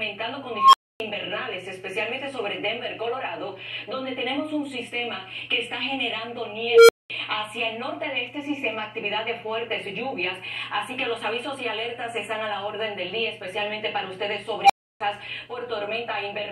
invernales, especialmente sobre Denver, Colorado, donde tenemos un sistema que está generando nieve. Hacia el norte de este sistema, actividad de fuertes lluvias, así que los avisos y alertas están a la orden del día, especialmente para ustedes sobre Kansas por tormenta invernal.